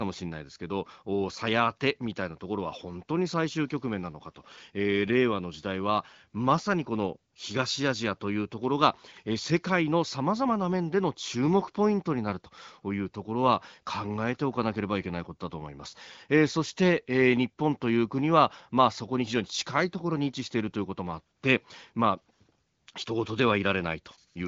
かもしれないですけどさや当てみたいなところは本当に最終局面なのかと、えー、令和の時代はまさにこの東アジアというところが、え世界のさまざまな面での注目ポイントになるというところは考えておかなければいけないことだと思います、えー、そして、えー、日本という国は、まあ、そこに非常に近いところに位置しているということもあって、まあ、人事ではいられないとい